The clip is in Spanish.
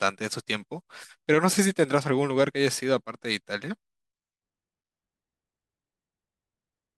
bastante en su tiempo. Pero no sé si tendrás algún lugar que hayas ido aparte de Italia.